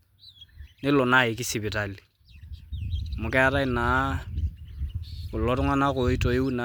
getting birth she goes to the clinic because there are midwives so it